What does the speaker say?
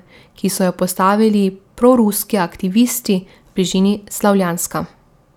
ki so jo postavili proruski aktivisti v bližini Slavjanska.